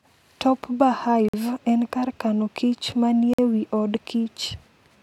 Top Bar Hive en kar kano kichmanie wi od kich